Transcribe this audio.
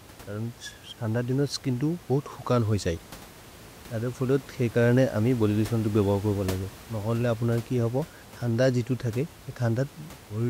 करुन् थन्दार् दिनर् स्किन्तु बोत् हुकल् होइसै। तदे पो दो धे करने अमि बोधिग्लिसोन् तो बेप कोइ पो लगे। नहोल् ले अपुनर् की अपो थन्दार् जितु थके, हि थन्दार्